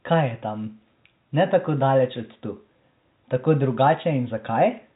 Kaj je tam, ne tako daleč od tu, tako drugače in zakaj?